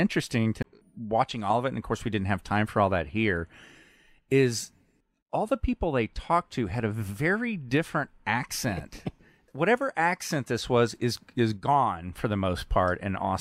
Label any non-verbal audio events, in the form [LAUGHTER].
interesting to watching all of it, and of course, we didn't have time for all that here, is all the people they talked to had a very different accent. [LAUGHS] Whatever accent this was is is gone for the most part in Austin.